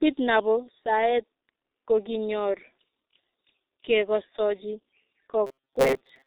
napo saet kokinyor ke kosochi kokwet